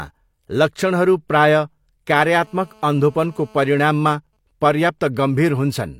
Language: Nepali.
लक्षणहरू प्रायः कार्यात्मक अन्धोपनको परिणाममा पर्याप्त गम्भीर हुन्छन्।